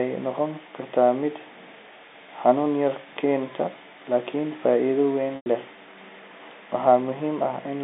noqon kartaa mid xanuun yar keenta laakiin faa’iido weyn leh. Waxaa muhiim ah in